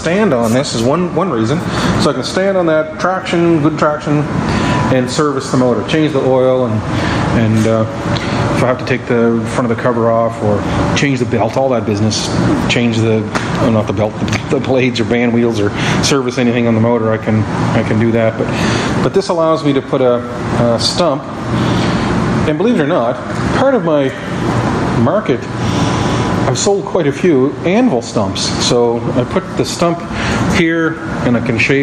stand on this is one, one reason. So I can stand on that traction, good traction, and service the motor. Change the oil and, and uh, if I have to take the front of the cover off or change the belt, all that business, change the, oh, not the belt, the, the blades or band wheels or service anything on the motor, I can, I can do that. But, but this allows me to put a, a stump, and believe it or not, part of my market I've sold quite a few anvil stumps. So I put the stump here and I can shave